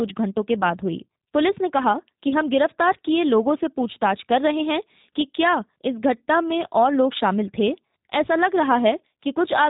कुछ घंटों के बाद हुई पुलिस ने कहा कि हम गिरफ्तार किए लोगों से पूछताछ कर रहे हैं कि क्या इस घटना में और लोग शामिल थे ऐसा लग रहा है कि कुछ